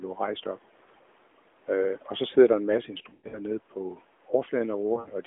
blev rejst op. Øh, og så sidder der en masse instrumenter nede på overfladen af roeren, og